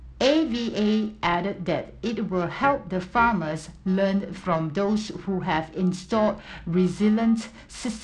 A V A added that it will help the farmers learned from those who have installed resilient